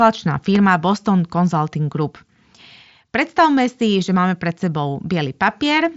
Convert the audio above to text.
firma Boston Consulting Group. Predstavme si, že máme pred sebou biely papier,